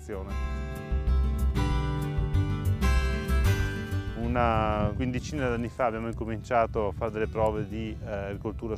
lavorazione. una quindicina d'anni fa abbiamo incominciato a fare delle prove di eh, agricoltura